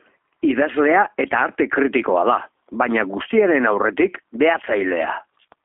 Idazlea eta arte kritikoa da, baina guztiaren aurretik, behatzailea.